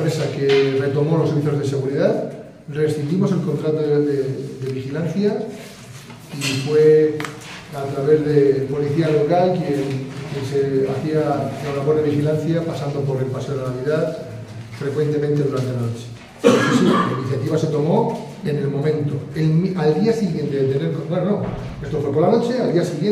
empresa que retomó los servicios de seguridad, rescindimos el contrato de, vigilancia y fue a través de policía local quien, se hacía la labor de vigilancia pasando por el paseo de la Navidad frecuentemente durante la noche. la iniciativa se tomó en el momento al día siguiente de tener... Bueno, no, esto fue por la noche, al día siguiente